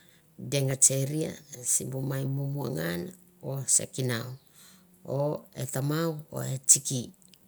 deng tseria simbu mai mumu ngan o se kinau, o e tamau o e tsiki.